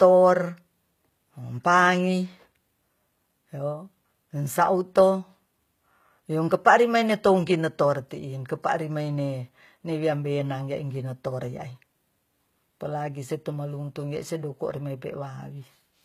ginetor empangi yo ensawuto yong kemparimainetong ginetor tiin kemparimaime meiambenang yae ginetori hiai palagi setumaluntung ye seduko ri maipe wawi